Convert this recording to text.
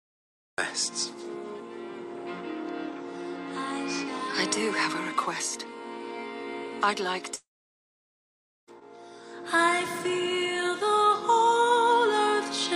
requests? I do have a request. I'd like I feel.